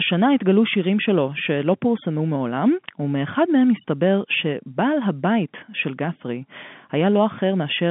והשנה התגלו שירים שלו שלא פורסמו מעולם, ומאחד מהם הסתבר שבעל הבית של גת'רי היה לא אחר מאשר